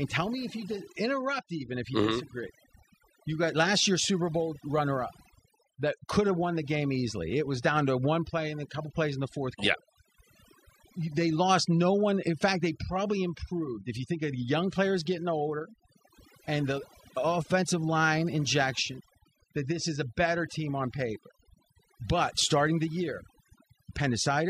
and tell me if you did, interrupt even if you mm-hmm. disagree. You got last year's Super Bowl runner up that could have won the game easily. It was down to one play and a couple plays in the fourth quarter. Yeah they lost no one. In fact, they probably improved. If you think of the young players getting older and the offensive line injection, that this is a better team on paper. But starting the year, appendicitis,